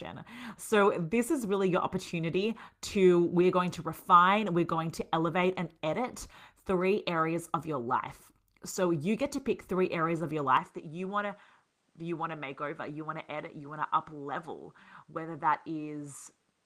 So this is really your opportunity to we're going to refine, we're going to elevate and edit three areas of your life. So you get to pick three areas of your life that you want to you want to make over, you want to edit, you want to up level, whether that is health